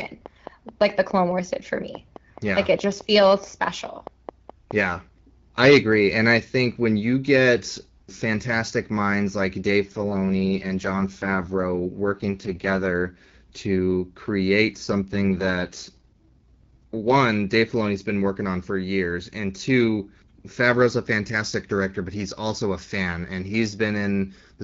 in like the Clone Wars did for me. Yeah. Like it just feels special. Yeah. I agree. And I think when you get fantastic minds like Dave Filoni and Jon Favreau working together to create something that one, Dave Filoni's been working on for years, and two, Favreau's a fantastic director, but he's also a fan, and he's been in the